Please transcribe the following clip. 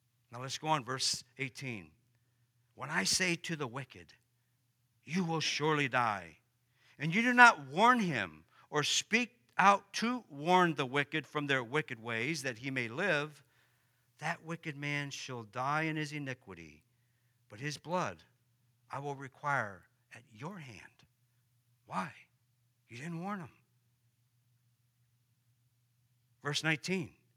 Now let's go on, verse 18. When I say to the wicked, you will surely die, and you do not warn him or speak out to warn the wicked from their wicked ways that he may live, that wicked man shall die in his iniquity, but his blood I will require at your hand. Why? You didn't warn them. Verse 19,